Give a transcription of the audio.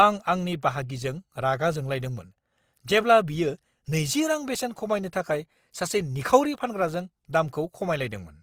आं आंनि बाहागिजों रागा जोंलाइदोंमोन जेब्ला बियो 20 रां बेसेन खमायनो थाखाय सासे निखावरि फानग्राजों दामखौ खमायलायदोंमोन।